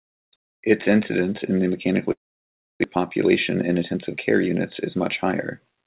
Its incidence in the mechanically population in intensive care units is much higher.